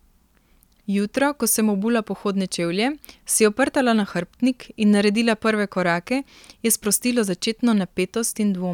Jutro, ko sem obula pohodne čevlje, si oprtala nahrbtnik in naredila prve korake, je sprostilo začetno napetost in